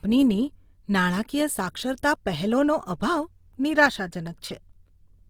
કંપનીની નાણાકીય સાક્ષરતા પહેલોનો અભાવ નિરાશાજનક છે.